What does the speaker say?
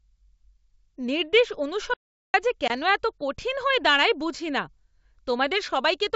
নির্দেশ অনুসরণ যে কেন এত কঠিন হয়ে দাঁড়ায় বুঝি না! তোমাদের সবাইকে